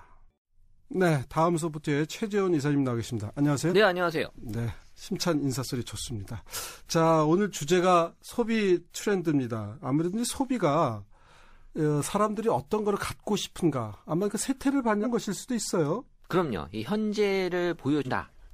네, 다음 소프트의 최재원 이사님 나오겠습니다. 안녕하세요. 네, 안녕하세요. 네, 심찬 인사소리 좋습니다. 자, 오늘 주제가 소비 트렌드입니다. 아무래도 소비가 어, 사람들이 어떤 걸 갖고 싶은가 아마 그 세태를 반영하는 것일 수도 있어요. 그럼요. 이 현재를 보여준다.